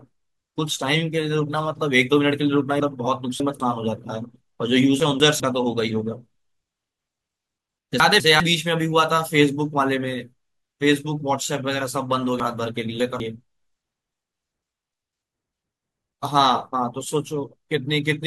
कुछ टाइम के लिए रुकना मतलब एक दो मिनट के लिए रुकना ही मतलब बहुत नुकसान हो जाता है और जो यूजर्स है उनका तो होगा ही होगा जैसे याद है बीच में अभी हुआ था फेसबुक वाले में फेसबुक व्हाट्सएप वगैरह सब बंद हो गए थे रात भर के लिए हाँ हाँ तो सोचो कितनी कितनी